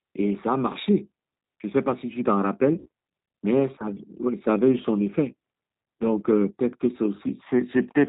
Et ça a marché. Je ne sais pas si tu t'en rappelles, mais ça, oui, ça avait eu son effet. Donc, euh, peut-être que c'est aussi, c'est c'est peut-être